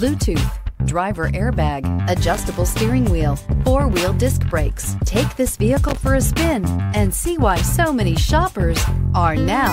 Bluetooth, driver airbag, adjustable steering wheel, four-wheel disc brakes. Take this vehicle for a spin and see why so many shoppers are now